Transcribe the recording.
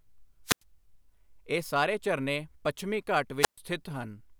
ਇਹ ਸਾਰੇ ਝਰਨੇ ਪੱਛਮੀ ਘਾਟ ਵਿੱਚ ਸਥਿਤ ਹਨ।